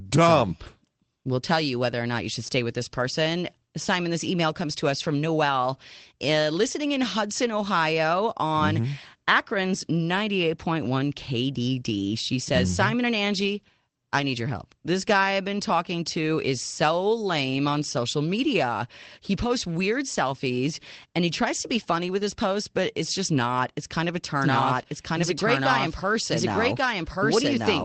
dump. We'll tell you whether or not you should stay with this person. Simon, this email comes to us from Noel, uh, listening in Hudson, Ohio, on mm-hmm. Akron's 98.1 KDD. She says, mm-hmm. Simon and Angi, I need your help. This guy I've been talking to is so lame on social media. He posts weird selfies and he tries to be funny with his posts, but it's just not. It's kind of a turnoff. He's a great guy in person, though. What do you think? Should